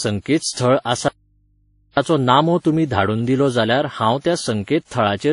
संकेत स्थळ आसा ताचो नामो तुमी धाडून दिलो जाल्यार हांव त्या संकेतथळाचेर